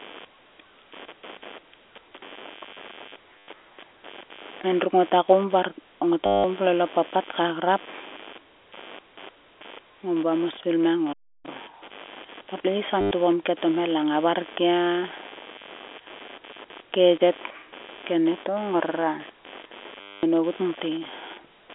klol o papat to ngarle lol o papat iyar. Kam hera kpom kero reha akor to le ka nho mang dok